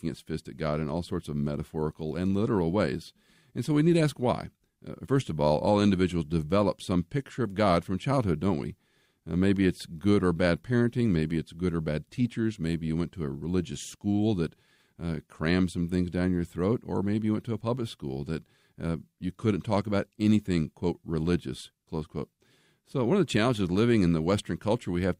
its fist at God in all sorts of metaphorical and literal ways. And so we need to ask why. Uh, first of all, all individuals develop some picture of God from childhood, don't we? Uh, maybe it's good or bad parenting, maybe it's good or bad teachers, maybe you went to a religious school that uh, crammed some things down your throat, or maybe you went to a public school that uh, you couldn't talk about anything, quote, religious, close quote. So, one of the challenges living in the Western culture we have